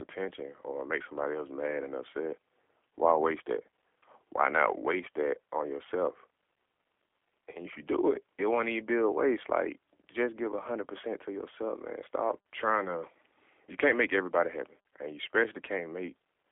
attention or make somebody else mad and upset, why waste that? why not waste that on yourself? And if you do it, it won't even build waste. Like, just give 100% to yourself, man. Stop trying to, you can't make everybody happy. And you especially can't make